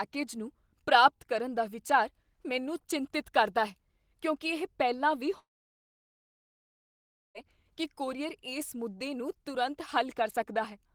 Package ਨੂੰ ਪ੍ਰਾਪਤ ਕਰਨ ਦਾ ਵਿਚਾਰ ਮੈਨੂੰ ਚਿੰਤਤ ਕਰਦਾ ਹੈ ਕਿਉਂਕਿ ਇਹ ਪਹਿਲਾਂ ਵੀ ਕੀ ਕੋਰੀਅਰ ਇਸ ਮੁੱਦੇ ਨੂੰ ਤੁਰੰਤ ਹੱਲ ਕਰ ਸਕਦਾ ਹੈ।